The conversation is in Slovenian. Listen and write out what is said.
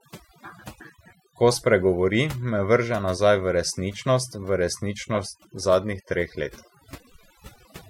Ko spregovori, me vrže nazaj v resničnost, v resničnost zadnjih treh let.